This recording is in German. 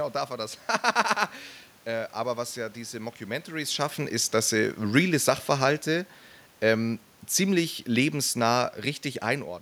darf er das. äh, aber was ja diese Mockumentaries schaffen, ist, dass sie reale Sachverhalte ähm, ziemlich lebensnah richtig einordnen